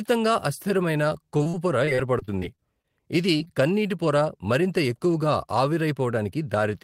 ఫలితంగా అస్థిరమైన కొవ్వు పొర ఏర్పడుతుంది, ఇది కన్నీటి పొర మరింత ఎక్కువగా ఆవిరైపోవడానికి దారి